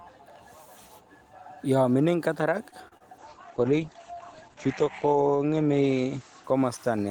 Yo mining cataract, bolik chutok kong'eme komosta